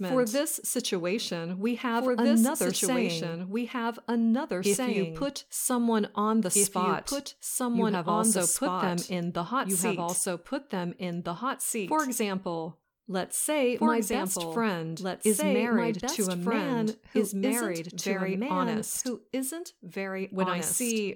For this situation, we have another saying If you put someone on the spot, you have also put them in the hot seat. For example, let's say my best friend is married to a man who isn't very honest.